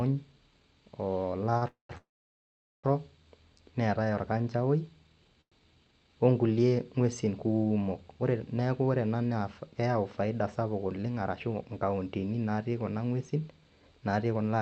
olarro neetae orkanchawoi onkulie ng'uesin kumok ore neeku ore ena naa keyau faida sapuk oleng' arashu inkauntini natii kuna ng'uesin natii kulo